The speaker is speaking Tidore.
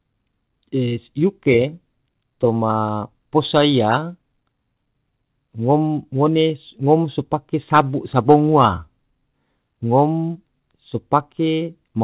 yuke toma posa iya ngom ngone ngom so pake sabu sabong ua ngom so pake